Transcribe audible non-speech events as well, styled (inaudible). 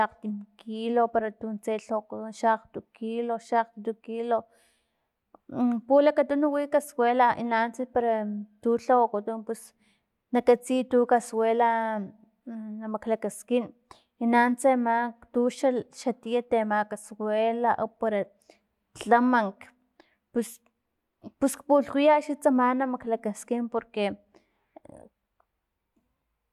akgtim kilo para tun tse lhawakutun xa akgtu kilo xa akgtutu kilo mm pulakatunu wi kasuela e nanuntsa para tu lhawakutun pus nakatsiy tu pus tu kasuela (hesitation) na maklakaskin i nanuntsa ama tuxa xa tieti ama casuela o para tlamank pus pus pulhkuyat xan tsama na maklakaskin porque